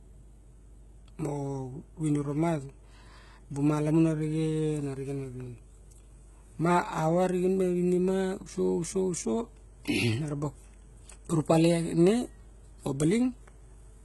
moxoh viniro mah, ebu malamun arixen arixen sohsoh sohsoh erah ba orupale iak inneh obaling